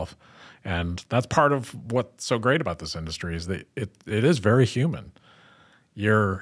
And that's part of what's so great about this industry is that it, it is very human. You're